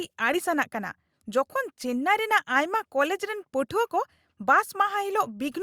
ᱟᱹᱲᱤᱥᱟᱱᱟᱜ ᱠᱟᱱᱟ ᱡᱚᱠᱷᱚᱱ ᱪᱮᱱᱱᱟᱭ ᱨᱮᱱᱟᱜ ᱟᱭᱢᱟ ᱠᱚᱞᱮᱡ ᱨᱮᱱ ᱯᱟᱹᱴᱷᱩᱣᱟᱹᱠᱚ ᱵᱟᱥ ᱢᱟᱦᱟ ᱦᱤᱞᱟᱹᱜ ᱵᱤᱜᱷᱚᱱᱠᱚ